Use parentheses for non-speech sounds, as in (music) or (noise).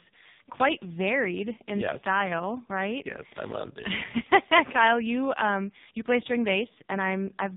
quite varied in yes. style, right? Yes, I loved it. (laughs) Kyle, you um, you play string bass, and I'm I've